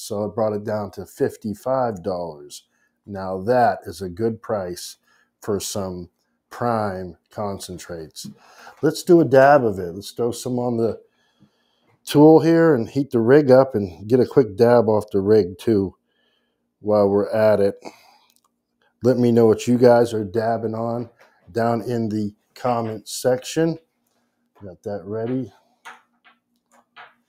so it brought it down to $55. Now that is a good price for some prime concentrates. Let's do a dab of it. Let's throw some on the tool here and heat the rig up and get a quick dab off the rig too while we're at it. Let me know what you guys are dabbing on down in the comment section. Got that ready.